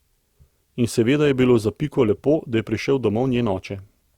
In seveda je bilo za Piko lepo, da je prišel domov njen oče.